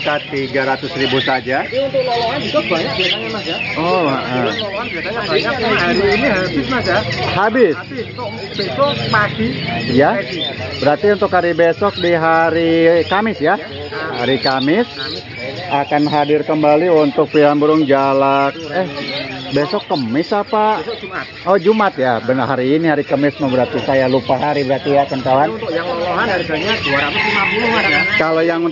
300 300.000 saja. untuk banyak Mas ya. Oh, uh. ini habis Mas ya. Habis. besok pagi. Ya. Berarti untuk hari besok di hari Kamis ya. Hari Kamis akan hadir kembali untuk pilihan burung jalak eh Besok kemis apa? Besok Jumat. Oh Jumat ya, benar hari ini hari Kamis berarti saya lupa hari berarti ya kawan. Untuk yang lolohan harganya 250 ya. Kalau yang